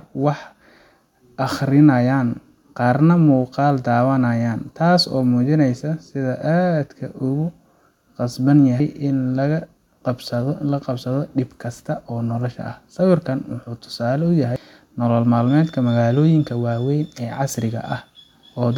wax aqhrinayan qarrna muqaal dhawanayan taasi oo mujineysa sida aadka loogu qasban yahay in lala qabsado dhib kasta oo nolosha ah sawirkan waxuu tusaale uyahay nolol maalmeedka magalooyinka waaweyn ee casriga ah oo